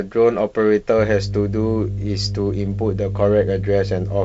drone operator has to do is to input the correct address and off